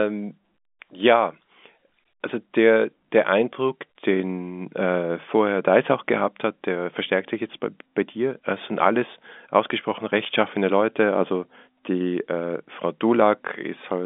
Ähm, ja, also der, der Eindruck, den äh, vorher Deitz auch gehabt hat, der verstärkt sich jetzt bei, bei dir. Es sind alles ausgesprochen rechtschaffene Leute. Also die äh, Frau Dulak ist